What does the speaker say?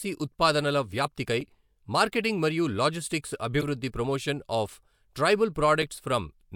ఉత్పాదనల వ్యాప్తి కై మార్కెటింగ్ మరియు లాజిస్టిక్స్ అభివృద్ధి promotion of tribal products from